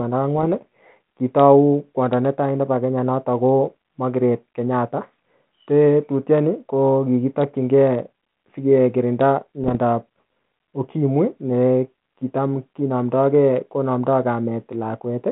ak angwan. Kitau kwondo netai nebo Kenya, notok ko Margaret Kenyatta. Tetutiet ni, ko kikitokchinkey sikekirinda miandob ukimwi, ne kitam kinamdoige konamdoi kamet lakwet,